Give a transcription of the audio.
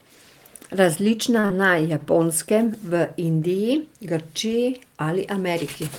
Različna na Japonskem, v Indiji, Grčiji ali Ameriki.